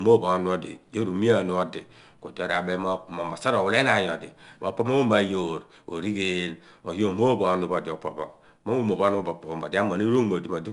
mo po osaar owilenaan nyodi kuolo mo oomopho a bidi o bophoghan oghi omooph onupho odii.